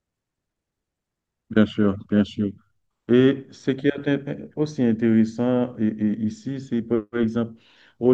Bien sûr, bien sûr. Et ce qui est int- aussi intéressant et- et ici, c'est par exemple, au